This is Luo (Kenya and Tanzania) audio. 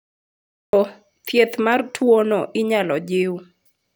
thieth mar tuono inyalo jiw